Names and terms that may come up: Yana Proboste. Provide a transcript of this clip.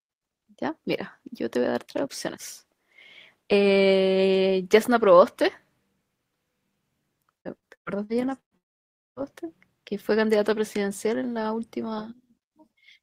ya, mira, yo te voy a dar tres opciones. Eh, Jasna Proboste, ¿Te, te acuerdas de Yana Proboste? Que fue candidata presidencial en la última,